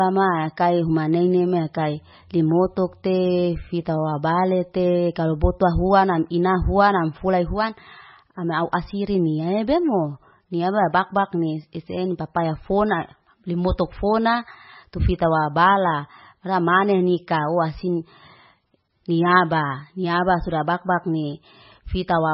ma kai huma neini me kai, limotok te, fita wabale te, kalau botoa hua nan ina huanam folay huan. Ham u'asiri mi'ebomoo. Miaba bakbakni isi ene pakpaya fona'a. Lim motok fona, tu fita wabala, ramane nika ou wasin. Ni aba, ni aba suda bakbak ni. Fita